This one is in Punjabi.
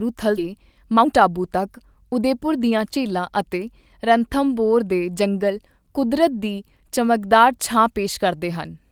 ਮਾਰੂਥਲ ਕੇ ਮਾਊਂਟ ਆਬੂ ਤੱਕ, ਉਦੈਪੁਰ ਦੀਆਂ ਝੀਲਾਂ ਅਤੇ ਰਣਥੰਭੌਰ ਦੇ ਜੰਗਲ ਕੁਦਰਤ ਦੀ ਚਮਕਦਾਰ ਛਾਂ ਪੇਸ਼ ਕਰਦੇ ਹਨ।